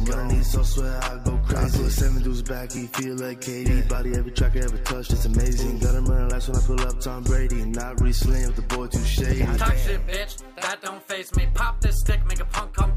Running these, so swear I go crazy. I put seven dudes back, he feel like KD. Yeah. Body every track I ever touched, it's amazing. Gotta run last when I pull up Tom Brady. Not re with the boy too shady. Talk shit, bitch, that don't face me. Pop this stick, make a punk come